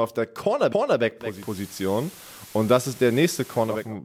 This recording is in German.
auf der Cornerback-Position. Und das ist der nächste Cornerback auf dem